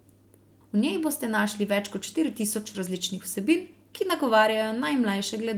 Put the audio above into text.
V njej boste našli več kot štiri tisoč različnih vsebin, ki nagovarjajo najmlajše